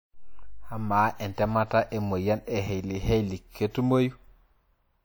Amaa entemata e moyian eHailey Hailey ketumoyu?